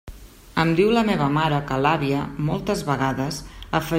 Em diu la mare que l'àvia, moltes vegades,